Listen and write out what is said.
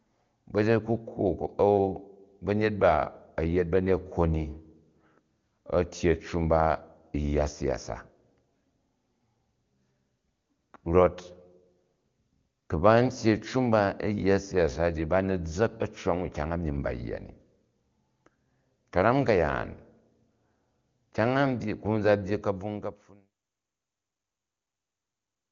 bakukwo a̱n bo banyet ba a̱ yet ba̱nekwo ni, iyyi a̱ccu mba u̱yya siyasa. Rot ku ba n tyyi a̱ccu mba u̱yya siyasa ji ba ni zza̱k accwang u kyang a niying ba yya in. Karam ka̱yaan, kyang a m byyi ku n za byyi mabvung kapfun ni nkpa yet